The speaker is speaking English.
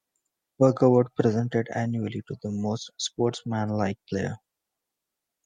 Pugh Award presented annually to the most sportsmanlike player.